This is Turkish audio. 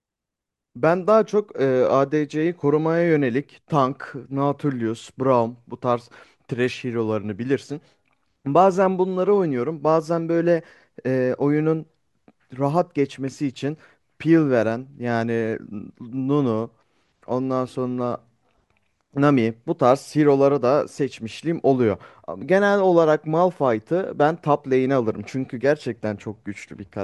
Ben daha çok eee ADC'yi korumaya yönelik tank, Nautilus, Braum bu tarz trash hero'larını bilirsin. Bazen bunları oynuyorum. Bazen böyle e, oyunun rahat geçmesi için peel veren yani Nunu ondan sonra Nami bu tarz hero'ları da seçmişliğim oluyor. Ama Genel olarak Malphite'ı ben top lane'e alırım. Çünkü gerçekten çok güçlü bir